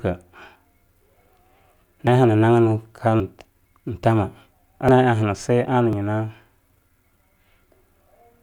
na'eing hangan kanuntama ana'eing hangi anah nyina